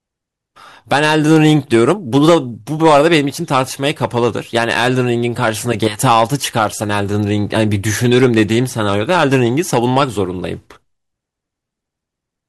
Ben Elden Ring diyorum. Bu da bu bu arada benim için tartışmaya kapalıdır. Yani Elden Ring'in karşısına GTA altı çıkarsan Elden Ring yani bir düşünürüm dediğim senaryoda Elden Ring'i savunmak zorundayım.